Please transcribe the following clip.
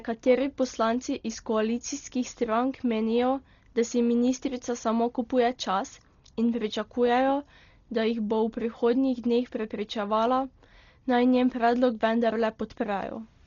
Nekateri poslanci iz koalicijskih strank menijo, da si ministrica samo kupuje čas, in pričakujejo, da jih bo v prihodnjih dneh prepričevala, naj njen predlog vendarle podprejo.